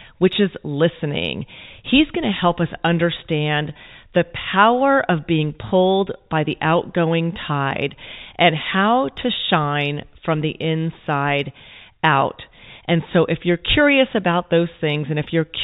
which is listening. He's going to help us understand the power of being pulled by the outgoing tide and how to shine from the inside out. And so, if you're curious about those things and if you're